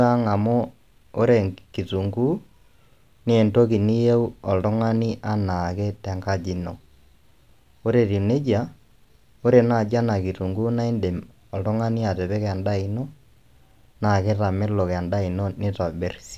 ang amu ore kitunkuu naa entire niyieu oltung'ani tenkaji ino ore eyia nejia naa indiim atipika endaa ino naa keitamelon endaa ino naitobir